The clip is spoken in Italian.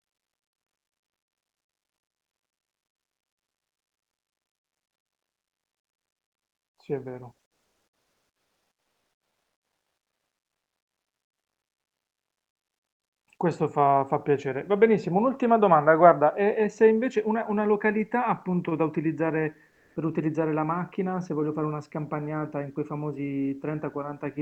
sì, è vero. Questo fa, fa piacere. Va benissimo, un'ultima domanda, guarda, e, e se invece una, una località appunto da utilizzare per utilizzare la macchina, se voglio fare una scampagnata in quei famosi 30-40